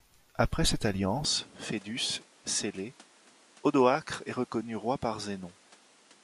Après cette alliance – fœdus – scellée, Odoacre est reconnu roi par Zenon.